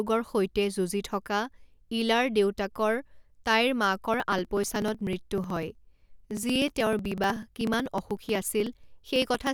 ৰোগৰ সৈতে যুঁজি থকা ইলাৰ দেউতাকৰ তাইৰ মাকৰ আলপৈচানত মৃত্যু হয় যিয়ে তেওঁৰ বিবাহ কিমান অসুখী আছিল সেই কথা